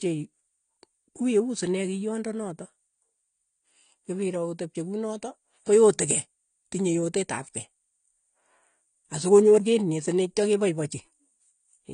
ku ye uu sinee keiyondonotok, kipiroo kotepchei kunotok koyotekei, tinye yoteet ap kei, asokonyoor kiit nyii sineityo kepaipachi,